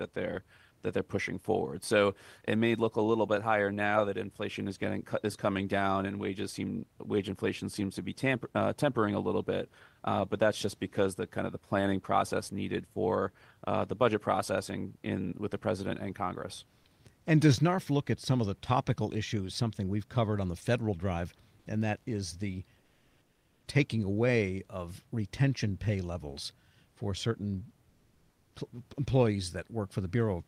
that they're that they're pushing forward. So it may look a little bit higher now that inflation is getting is coming down and wages seem wage inflation seems to be tamper, uh, tempering a little bit, uh, but that's just because the kind of the planning process needed for uh, the budget processing in with the president and Congress. And does NARFE look at some of the topical issues, something we've covered on the federal drive, and that is the taking away of retention pay levels for certain employees that work for the Bureau of